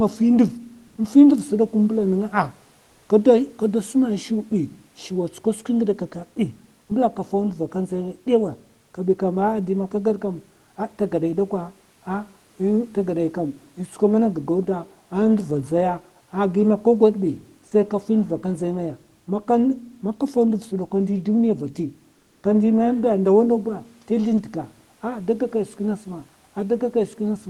fi nduv sekam kado shima a shim èi mbela amn ka fau nduva aka ndzay ngay ɓewa diman kagaɓ ka sai agiɓe man nga fi nduv man nga fi nduva èi nga ndziya ando èi se ɓok. sai n'fin ndav, man nga fi ndav azèay nga ndzi a ndo a èay, nte ndo ga ana gaɓa a nenga'a man ngots skwi ndi a ndau kleng, a zhigile